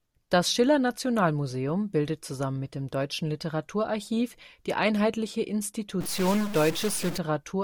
Das Schiller-Nationalmuseum bildet zusammen mit dem Deutschen Literaturarchiv die einheitliche Institution Deutsches Literaturarchiv